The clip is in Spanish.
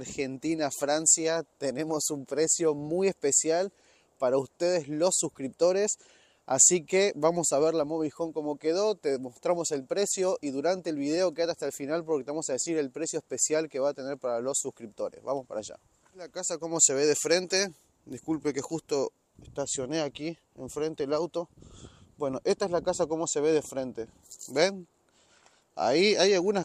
Argentina-Francia, tenemos un precio muy especial para ustedes los suscriptores. Así que vamos a ver la movijón como quedó, te mostramos el precio y durante el video quédate hasta el final porque te vamos a decir el precio especial que va a tener para los suscriptores. Vamos para allá. La casa como se ve de frente, Disculpe que justo estacioné aquí enfrente el auto. Bueno, esta es la casa como se ve de frente. ¿Ven? Ahí hay algunas